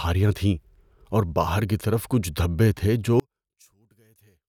دھاریاں تھیں، اور باہر کی طرف کچھ دھبے تھے جو چھوٹ گئے تھے۔